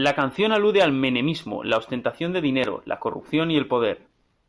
La canción alude al Menemismo, la ostentación de dinero, la corrupción y el poder.